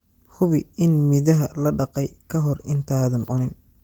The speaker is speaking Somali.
Hubi in midhaha la dhaqay ka hor intaadan cunin.